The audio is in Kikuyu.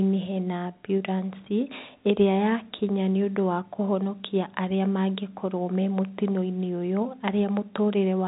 hena ambulance ĩrĩa yakinya nĩ ũndũ wa kũhonokia arĩa mangĩkorwo me mũtino-inĩ ũyũ, arĩa mũtũrĩre